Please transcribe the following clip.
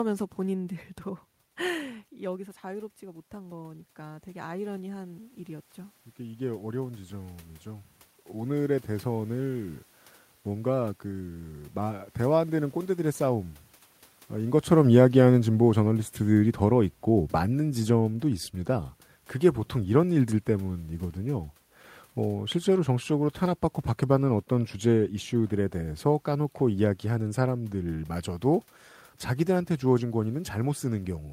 그러면서 본인들도 여기서 자유롭지가 못한 거니까 되게 아이러니한 일이었죠. 이게 어려운 지점이죠. 오늘의 대선을 뭔가 그 대화 안 되는 꼰대들의 싸움 어, 인 것처럼 이야기하는 진보 저널리스트들이 덜어 있고 맞는 지점도 있습니다. 그게 보통 이런 일들 때문이거든요. 어, 실제로 정치적으로 탄압받고 박해받는 어떤 주제 이슈들에 대해서 까놓고 이야기하는 사람들마저도 자기들한테 주어진 권위는 잘못 쓰는 경우.